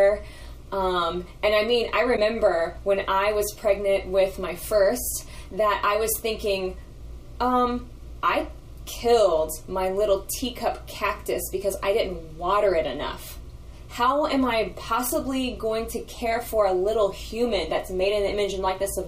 Um, and I mean, I remember when I was pregnant with my first that I was thinking, um, I killed my little teacup cactus because I didn't water it enough. How am I possibly going to care for a little human that's made in the image and likeness